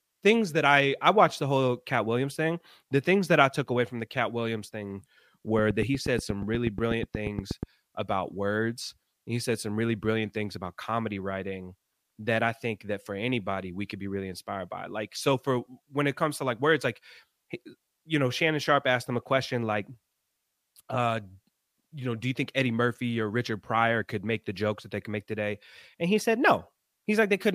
things that I I watched the whole Katt Williams thing. The things that I took away from the Katt Williams thing were that he said some really brilliant things about words. He said some really brilliant things about comedy writing that I think that for anybody we could be really inspired by. Like so for when it comes to like words like you know Shannon Sharpe asked him a question like uh you know, do you think Eddie Murphy or Richard Pryor could make the jokes that they can make today? And he said, no. He's like, they couldn't